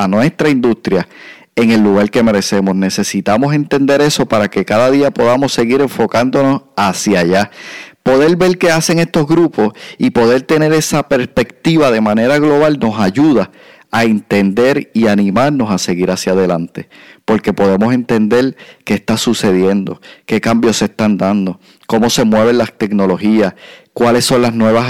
a nuestra industria en el lugar que merecemos. Necesitamos entender eso para que cada día podamos seguir enfocándonos hacia allá. Poder ver qué hacen estos grupos y poder tener esa perspectiva de manera global nos ayuda a entender y animarnos a seguir hacia adelante, porque podemos entender qué está sucediendo, qué cambios se están dando, cómo se mueven las tecnologías, cuáles son las nuevas